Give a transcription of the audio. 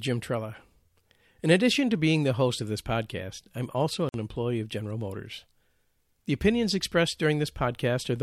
Jim Trela. In addition to being the host of this podcast, I'm also an employee of General Motors. The opinions expressed during this podcast are